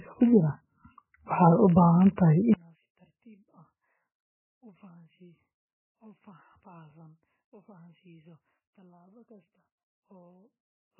ku jira, waxaad u baahan tahay inaad si tartiib ah oo faahfaahsan u fahamsiiso talaabo kasta oo